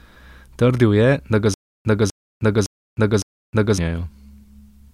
Trdil je, da ga preganjajo.